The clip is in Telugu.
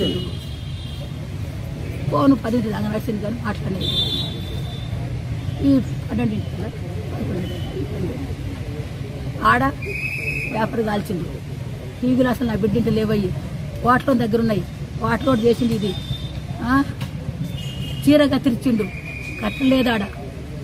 చేసిండు ఫోన్ పదింటి దాకా నడిచింది కానీ మాట్లాడలేదు ఈ పన్నెండింటి ఆడ పేపర్ కాల్చింది టీవీలు అసలు నా బిడ్డింటి లేవయ్యి వాటర్ దగ్గర ఉన్నాయి వాటర్ రోడ్ చేసింది ఇది చీర కత్తిరిచిండు కట్టలేదు ఆడ